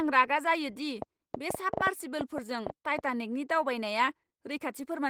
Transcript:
आं रागा जायो दि बे साबमार्सिबोलफोरजों टाइटानिकनि दावबायनाया रैखाथि फोरमान